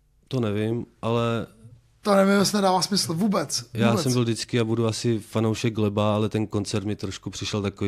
To nevím, ale to nevím, jestli nedává smysl vůbec, vůbec. Já jsem byl vždycky a budu asi fanoušek Gleba, ale ten koncert mi trošku přišel takový,